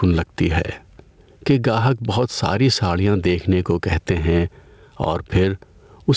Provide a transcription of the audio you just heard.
کن لگتی ہے کہ گاہک بہت ساری ساڑیاں دیکھنے کو کہتے ہیں اور پھر